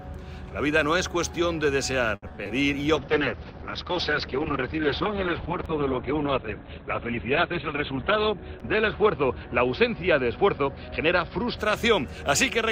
la vida no es cuestión de desear, pedir y obtener. Las cosas que uno recibe son el esfuerzo de lo que uno hace. La felicidad es el resultado del esfuerzo. La ausencia de esfuerzo genera frustración. Así que